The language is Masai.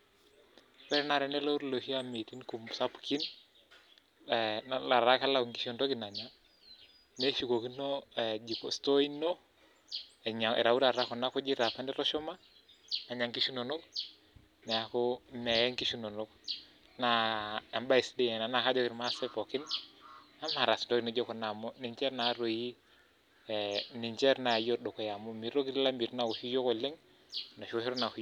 ore ake peeponu lelo ameitin naa ketum inkishu entokitin nitushumaka. Naa kajoki ake nanu irmaasae pees ena amu enetipat oleng. Kepiki oshi